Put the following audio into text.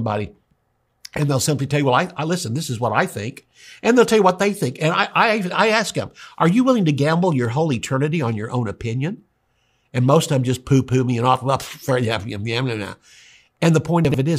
somebody and they'll simply tell you, well, I, I, listen, this is what I think. And they'll tell you what they think. And I, I, I ask them, are you willing to gamble your whole eternity on your own opinion? And most of them just poo poo me and off. Well, yeah, yeah, yeah, yeah. And the point of it is